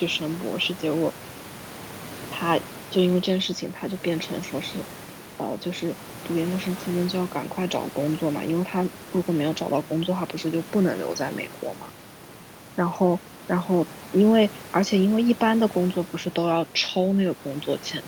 升博士，结果。就因为这件事情，他就变成说是，呃，就是读研究生期间就要赶快找工作嘛，因为他如果没有找到工作，他不是就不能留在美国嘛。然后，然后因为而且因为一般的工作不是都要抽那个工作签